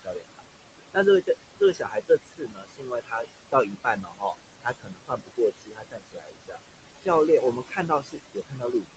教练打。那这个这这个小孩这次呢，是因为他到一半了哈，他可能换不过气，他站起来一下，教练我们看到是有看到录影带的，